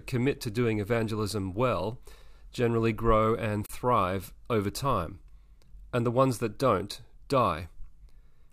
commit to doing evangelism well generally grow and thrive over time, and the ones that don't die.